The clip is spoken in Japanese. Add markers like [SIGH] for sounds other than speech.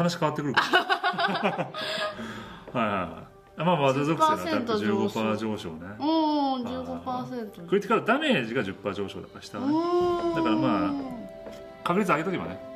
話変わってくる [LAUGHS] はいはいはいまあまあ属性だね15%上昇ねうん15%クリティカルダメージが10%上昇だから下はねだからまあ確率上げとけばね